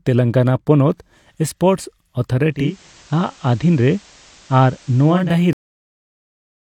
ᱛᱮᱞᱮᱝᱜᱟᱱᱟ ᱯᱚᱱᱚᱛ sports authority ᱟᱜ ᱟᱫᱷᱤᱱ ᱨᱮ ᱟᱨ ᱱᱚᱣᱟ ᱰᱟᱹᱦᱤ